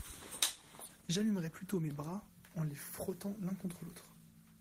J’allumerais plutôt mes bras en les frottant l’un contre l’autre